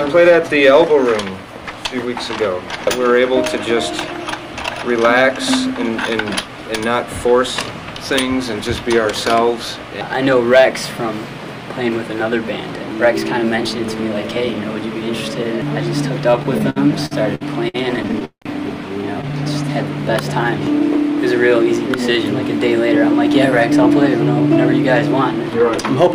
we played at the Elbow Room a few weeks ago. We were able to just relax and, and, and not force things and just be ourselves. I know Rex from playing with another band and Rex kind of mentioned it to me like, hey, you know, would you be interested? I just hooked up with him, started playing and, you know, just had the best time. It was a real easy decision. Like a day later, I'm like, yeah, Rex, I'll play you know, whenever you guys want. I'm